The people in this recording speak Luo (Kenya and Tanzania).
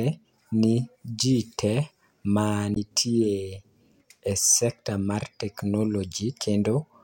ni jii te manitie e sector mar technology kendo